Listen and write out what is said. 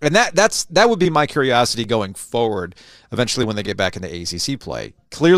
and that that's that would be my curiosity going forward. Eventually, when they get back into ACC play, clearly